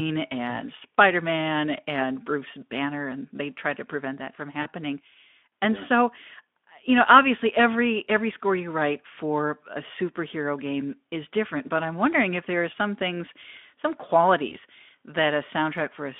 and Spider Man and Bruce Banner. And they try to prevent that from happening. And yeah. so you know obviously every every score you write for a superhero game is different but i'm wondering if there are some things some qualities that a soundtrack for a